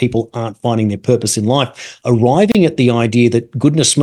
people aren't finding their purpose in life, arriving at the idea that, goodness